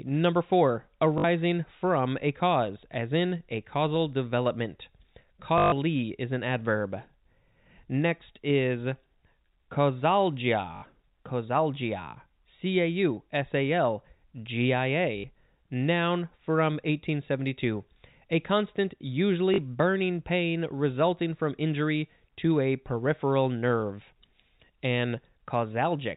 Number four, arising from a cause, as in a causal development. Causally is an adverb. Next is causalgia. Causalgia. C A U S A L G I A. Noun from 1872 a constant, usually burning pain resulting from injury to a peripheral nerve. And causalgic